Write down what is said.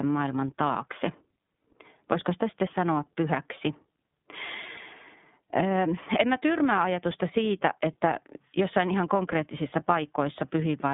maailman taakse. Voisiko sitä sitten sanoa pyhäksi? Öö, en mä tyrmää ajatusta siitä, että jossain ihan konkreettisissa paikoissa,